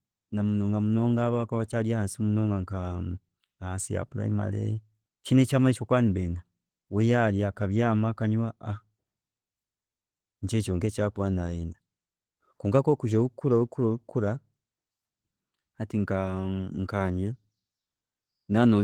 na muno muno nkaabo aba primary, tihiine ekyamaani eki barikuba nibenda, we yaarya, akanywa akabyaama nikyo kyonka eki arikuba nayenda kwonka kwori kwiija okurikura hati nkanye oyine